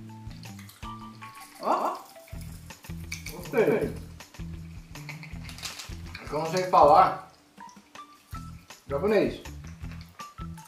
Ó. Gostei. É que eu não sei falar japonês.